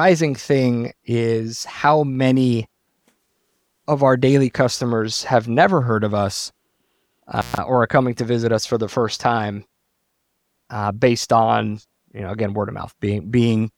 thing is how many of our daily customers have never heard of us uh, or are coming to visit us for the first time, uh, based on you know again word of mouth being being